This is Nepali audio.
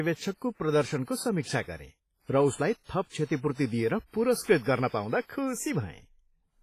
पर्यवेक्षकको प्रदर्शनको समीक्षा गरेँ र उसलाई थप क्षतिपूर्ति दिएर पुरस्कृत गर्न पाउँदा खुसी भएँ।